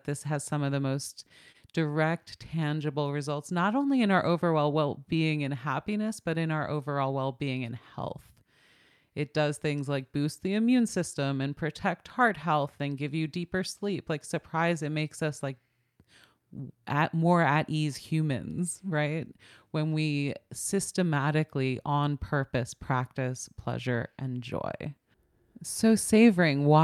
this has some of the most direct, tangible results, not only in our overall well being and happiness, but in our overall well being and health. It does things like boost the immune system and protect heart health and give you deeper sleep. Like surprise, it makes us like at more at ease humans, right? When we systematically on purpose practice pleasure and joy. So savoring, why